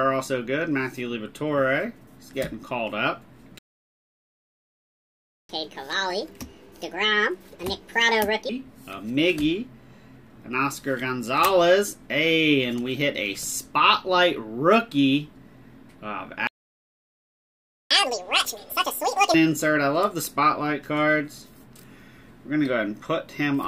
are also good. Matthew Liberatore is getting called up. Cade Cavalli. DeGrom. A Nick Pratto rookie. A Miggy and Oscar Gonzalez. Hey, and we hit a spotlight rookie of Adley Rutschman. Such a sweet looking insert. I love the spotlight cards. We're going to go ahead and put him